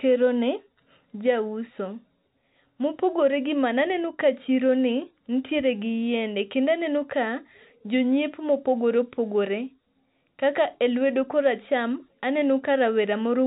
iterone jauso. Mopogore gi mano aneno ka chironi nitiere gi yiende kendo aneno ka jonyiepo mopogore opogore kaka elwedo koracham aneno ka rawera moro